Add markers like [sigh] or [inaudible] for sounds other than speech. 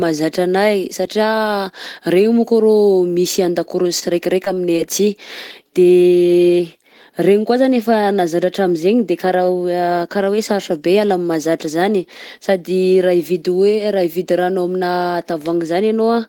mahazatra anahy satria regny monko arô misy an-dakoron'ny siraikiraiky aminay aty, de regny regny koà zany efa nahazatra hatram'zaigny de karaha ho- [hesitation] karaha hoe sarotra be hiala am'mahazatra zany, sady raha hividy hoe raha hividy rano aminà tavoahangy zany ianao